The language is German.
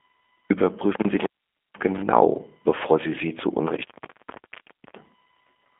Überprüfen genau, bevor Sie sie zu Unrecht